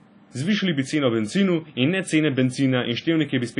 Zvišali bi ceno bencinu in ne cene bencina in števnike bi